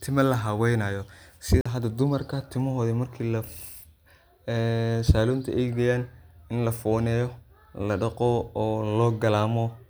tima la habeynayo sida hada dumarka timahooda markii eey salunta ay geyan in la fooneyo, la dhaqo oo loo galaamo.